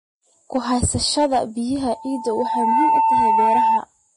Ku haysashada biyaha ciidda waxay muhiim u tahay beeraha.